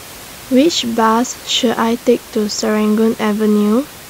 Which Bus should I Take to Serangoon Avenue